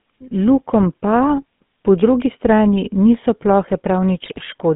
Lukom pa, po drugi strani, niso plohe prav nič